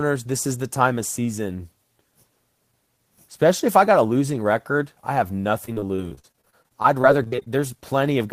owners, this is the time of season. Especially if I got a losing record, I have nothing to lose. I'd rather get there's plenty of